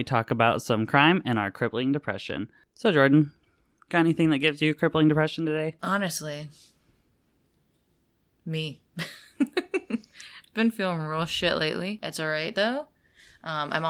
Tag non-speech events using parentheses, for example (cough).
talk about some crime and our crippling depression. So, Jordyn, got anything that gives you crippling depression today? Honestly, me. (laughs) Been feeling real shit lately. It's all right, though. Um, I'm